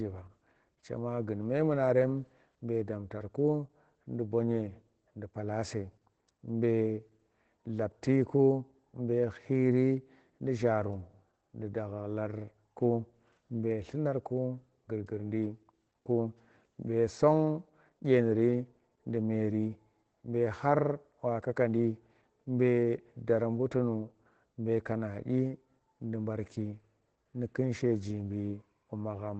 jiva chema gun memuna rem be damtar ku nu bonye nu palase be raptiki nuzhiiru inu jharum nu dakhalarku be dlunar ku gur gurdi ku, be song dyeniri ndu meri be khar wakakandi be darbu tunu be kanadyi ku, ndu barkiri nu kunshe jimbi bu magham